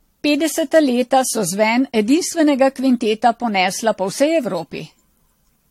Petdeseta leta so zven edinstvenega kvinteta ponesla po vsej Evropi.